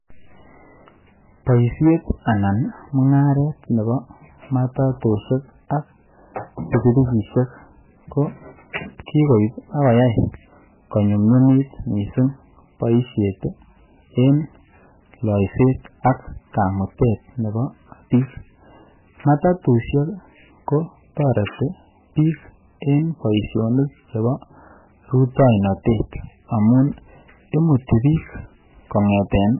Boisiet Anan mungaret nebo matatusiek ak pikipikisiek ko koib ak koyai konyumnyumit mising boisiet en loisetak kamutet nebo bik matatusiek oo toreti bik en boisionik chebo rutainat. Amun imuti bik kongeten